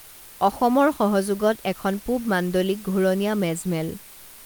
অসমৰ সহযোগত এখন পূৱ মাণ্ডলিক ঘূৰণীয়া মেজমেল